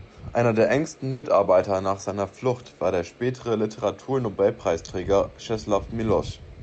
Einer der engsten Mitarbeiter nach seiner Flucht war der spätere Literaturnobelpreisträger Czesław Miłosz.